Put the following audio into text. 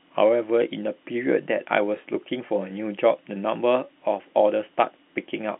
however in the period that I was looking for A new job the number of orders started picking up